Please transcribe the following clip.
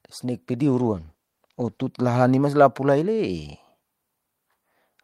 snek pidio rua oh tu'laha ni maslau lapu laile'e